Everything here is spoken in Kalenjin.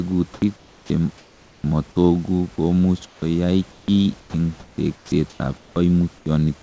tegutik chemotogu komuch koyai kiy en teksetab koimutioniton.